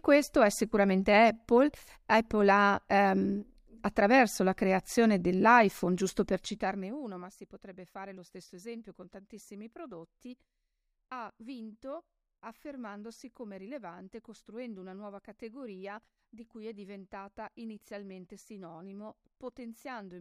questo è sicuramente Apple. Apple ha, ehm, attraverso la creazione dell'iPhone, giusto per citarne uno, ma si potrebbe fare lo stesso esempio con tantissimi prodotti, ha vinto affermandosi come rilevante costruendo una nuova categoria di cui è diventata inizialmente sinonimo, potenziando in